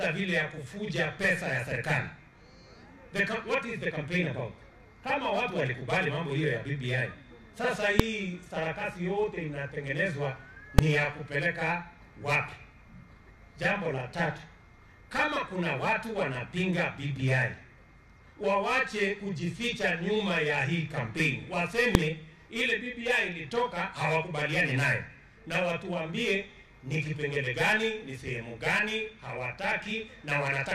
vile ya kufuja pesa ya serikali? The, what is the campaign about? Kama watu walikubali mambo hiyo ya BBI, sasa hii sarakasi yote inatengenezwa ni ya kupeleka wapi? Jambo la tatu, kama kuna watu wanapinga BBI wawache kujificha nyuma ya hii kampeni, waseme ile BBI ilitoka, hawakubaliani nayo, na watuambie ni kipengele gani, ni sehemu gani hawataki na wanataka